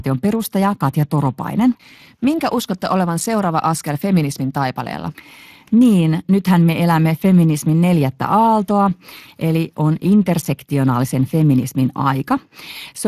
perustaja Katja Toropainen. Minkä uskotte olevan seuraava askel feminismin taipaleella? Niin, nythän me elämme feminismin neljättä aaltoa, eli on intersektionaalisen feminismin aika. Se